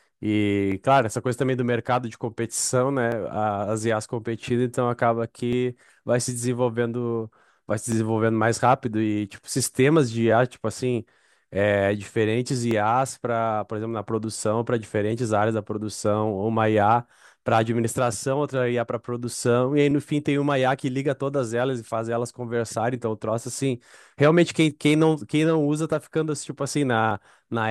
E, claro, essa coisa também do mercado de competição, né? a- As IAs competindo, então acaba que vai se desenvolvendo, vai se desenvolvendo mais rápido e, tipo, sistemas de IA, tipo assim, é, diferentes IAs para, por exemplo, na produção, para diferentes áreas da produção, ou uma IA para administração, outra IA para produção, e aí no fim tem uma IA que liga todas elas e faz elas conversarem, então o troço assim. Realmente, quem, quem não, quem não usa tá ficando, tipo assim, na, na